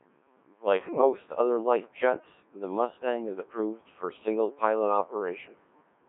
Like most other light jets, the Mustang is approved for single-pilot operation.